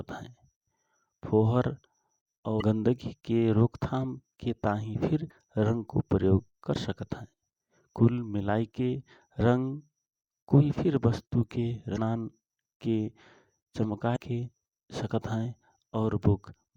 सकत हए । फोहर गन्दगि के रोकथाम के ताँहि फिर रंगके प्रयोग कर सकत हए । कुल मिलाएके रंग कोइ फिर बस्तु के बनाए के चमकाए सकत हए। अउर बुक